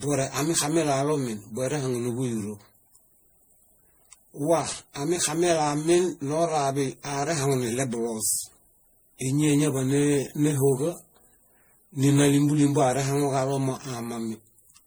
Bore amixamilalomin bórehaŋuniḃuiro. Wa amixamilaminoraḃi aerehaŋuniɭebuloos. Éñieñaḃanee néhoġa, nina límbulimbu aerehaŋuġalo moamami.